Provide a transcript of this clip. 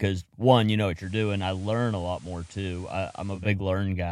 because one, you know what you're doing. I learn a lot more too. I, am a big learn guy.